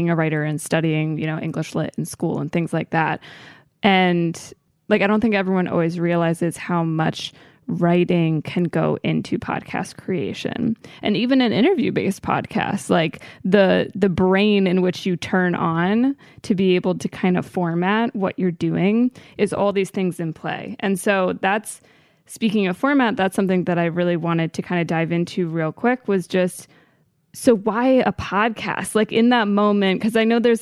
a writer and studying, you know, English lit in school and things like that. And like I don't think everyone always realizes how much writing can go into podcast creation and even an interview based podcast like the the brain in which you turn on to be able to kind of format what you're doing is all these things in play and so that's speaking of format that's something that I really wanted to kind of dive into real quick was just so why a podcast like in that moment because i know there's